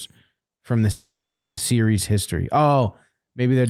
from the series history. Oh, maybe they're